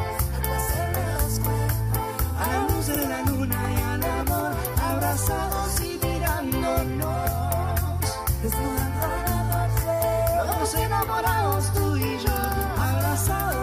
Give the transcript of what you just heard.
Nos enamoramos tú